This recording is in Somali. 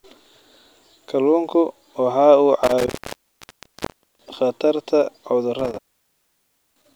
Kalluunku waxa uu khatarta cudurrada.